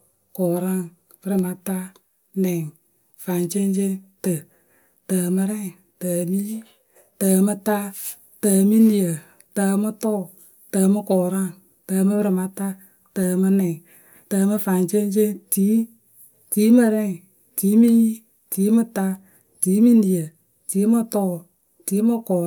kʊraŋ, pǝrɩmata. nɛŋ, faŋceŋce;c, tǝ, tǝ mǝ rɛŋ, tǝ mǝ yi, tǝ mǝ ta, tǝ niǝ, tǝ mǝ tʊʊ, tǝ mǝ kʊraŋ, tǝ mǝ pǝrɩmata, tǝ mǝ nɛŋ, tǝ mǝ faŋceŋceŋ, tiyi, tiyi mǝ rɛŋ, tiyi mǝ yi. tiyi mǝ ta, tiyi mǝ niǝ, tiyi mǝ tʊʊ, tiyi mǝ